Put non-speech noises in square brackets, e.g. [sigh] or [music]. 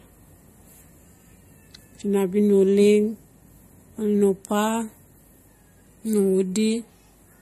siin a bia no leng [noise] no pa, no udi,